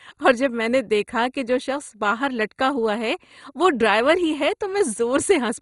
اور جب میں نے دیکھا کہ جو شخص باہر لٹکا ہوا ہے وہ ڈرائیور ہی ہے تو میں زور سے ہنس